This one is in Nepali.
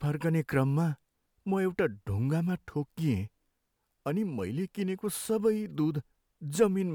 फर्कने क्रममा म एउटा ढुङ्गामा ठोक्किएँ अनि मैले किनेको सबै दुध जमिनमा